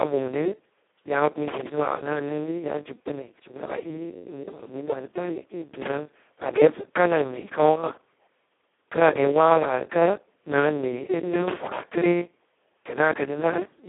mɔlɔŋ ti yaa bu ǹeɣii su a ŋaŋ nɛŋ ti ya zu pene zu kula ɓa í wúru kpua ti pîlaŋ zu í dilaŋ a gɛɛ vé kanaa ǹeɣii kao ma. Kɛlɛ a gɛɛ wála-wala laa e kɛ̀ naa ǹeɣii e nɛŋ kwaa kélee gɛ ŋaŋ kɛ́ ti ŋaŋ